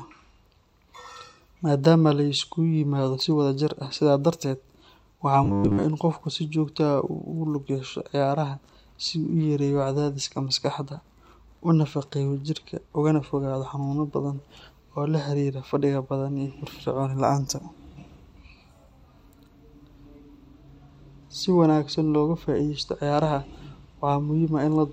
ah, maadaama la isugu yimaado si wadajir ah. Sidaa darteed, waxaa muhiim ah in qofku si joogto ah ugu lug yeesho ciyaaraha si uu u yareeyo cadaadiska maskaxda, u nafaqeeyo jirka, ugana fogaado xanuunno badan oo la xiriira fadhiga badan iyo firfircooni la’aanta. Si wanaagsan loogu faa’iidaysto ciyaaraha, waxaa muhiim ah in la